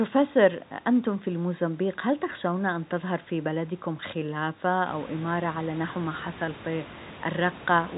بروفيسور أنتم في الموزمبيق هل تخشون أن تظهر في بلدكم خلافة أو إمارة على نحو ما حصل في الرقة